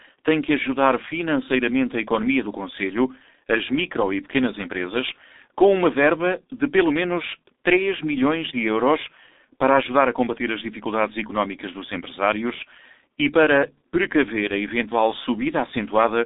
tem que ajudar financeiramente a economia do Conselho, as micro e pequenas empresas, com uma verba de pelo menos 3 milhões de euros para ajudar a combater as dificuldades económicas dos empresários e para precaver a eventual subida acentuada